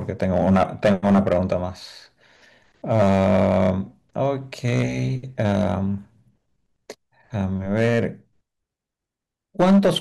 porque tengo una, tengo una pregunta más. Ah, ok, ah, déjame ver. ¿Cuántos